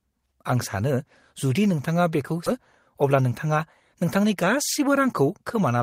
आं सानो, जुदि नोंथाङा बेखौ अब्ला नोंथाङा नोंथांनि गासिबो रांखौ खोमाना